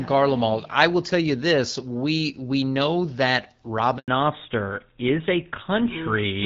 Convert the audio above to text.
Garlemald. I will tell you this: we we know that Rabanastre is a country